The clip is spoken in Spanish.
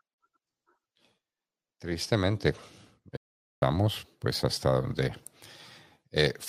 Tristemente, escuchamos pues hasta donde eh,